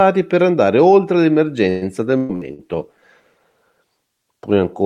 per andare oltre l'emergenza del momento. Poi